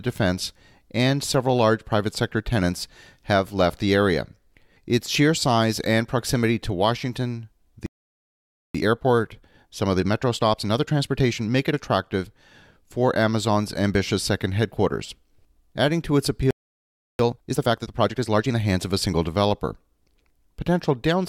Defense and several large private sector tenants, have left the area. Its sheer size and proximity to Washington, the airport, some of the metro stops, and other transportation make it attractive for Amazon's ambitious second headquarters. Adding to its appeal is the fact that the project is largely in the hands of a single developer. Potential